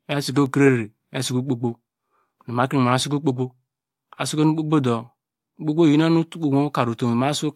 me soke okrere me soke okpo kpo mesoke okpo kpo asoke nu okpo kpo do okpo kpo oyi unu mu kar utum ma soke